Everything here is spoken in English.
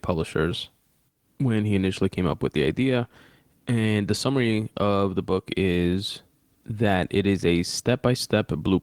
publishers when he initially came up with the idea. And the summary of the book is that it is a step by step blueprint